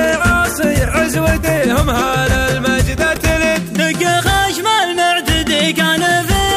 جمهور للمجد التلت دق خشم المعد دقان في